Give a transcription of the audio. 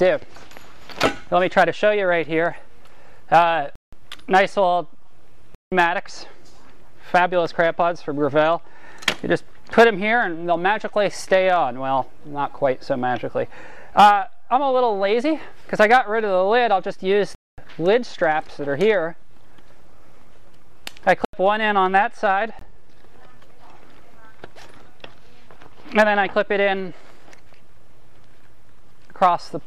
do? Let me try to show you right here. Uh, nice little pneumatics, fabulous crampons from Grivel. You just put them here and they'll magically stay on. Well, not quite so magically. Uh, I'm a little lazy because I got rid of the lid. I'll just use lid straps that are here. I clip one in on that side and then I clip it in across the